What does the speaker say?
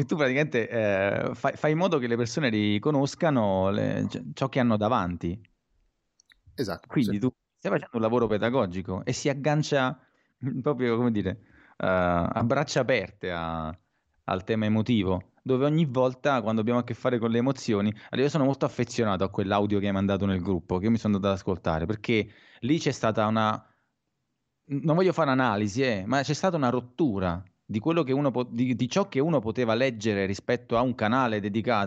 tu praticamente eh, fai, fai, in modo che le persone riconoscano le, cioè, ciò che hanno davanti. Esatto. Quindi certo. tu stai facendo un lavoro pedagogico e si aggancia proprio, come dire, uh, a braccia aperte a, al tema emotivo, dove ogni volta quando abbiamo a che fare con le emozioni, allora io sono molto affezionato a quell'audio che hai mandato nel gruppo, che io mi sono andato ad ascoltare, perché lì c'è stata una... Non voglio fare analisi, eh, ma c'è stata una rottura di, po- di, di ciò che uno poteva leggere rispetto a un canale dedicato